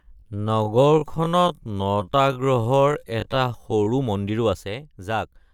নগৰখনত ন’টা গ্ৰহৰ এটা সৰু মন্দিৰো আছে, যাক